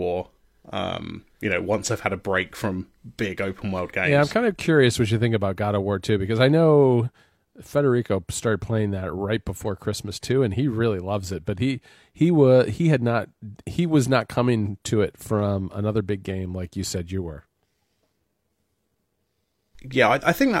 War. Um, you know, once I've had a break from big open world games. Yeah, I'm kind of curious what you think about God of War too, because I know Federico started playing that right before Christmas too, and he really loves it. But he he was he had not he was not coming to it from another big game like you said you were. Yeah, I, I think